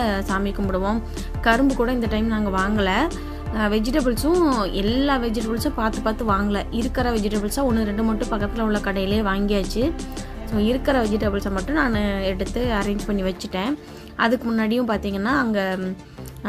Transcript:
சாமி கும்பிடுவோம் கரும்பு கூட இந்த டைம் நாங்கள் வாங்கலை வெஜிடபிள்ஸும் எல்லா வெஜிடபிள்ஸும் பார்த்து பார்த்து வாங்கலை இருக்கிற வெஜிடபிள்ஸாக ஒன்று ரெண்டு மட்டும் பக்கத்தில் உள்ள கடையிலே வாங்கியாச்சு ஸோ இருக்கிற வெஜிடபிள்ஸை மட்டும் நான் எடுத்து அரேஞ்ச் பண்ணி வச்சுட்டேன் அதுக்கு முன்னாடியும் பார்த்திங்கன்னா அங்கே